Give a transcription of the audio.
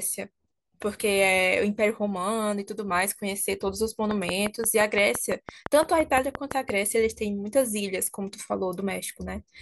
Grécia, porque é o Império Romano e tudo mais, conhecer todos os monumentos. E a Grécia, tanto a Itália quanto a Grécia, eles têm muitas ilhas, como tu falou, do México, né?